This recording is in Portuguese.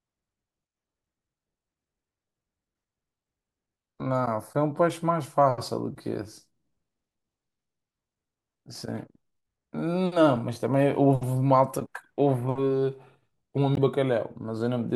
Não, foi um peixe mais fácil do que esse. Sim. Não, mas também houve malta que houve um amigo bacalhau, mas eu não pedi